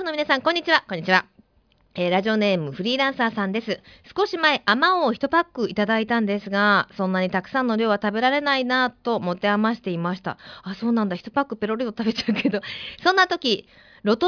フの皆さんこんにちはこんにちはえー、ラジオネームフリーランサーさんです少し前あまおうを1パックいただいたんですがそんなにたくさんの量は食べられないなと持て余していましたあそうなんだ1パックペロリと食べちゃうけど そんな時ロト